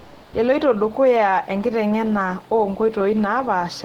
Eloito dukuya enkiteng'ena oo nkoitoi naapasha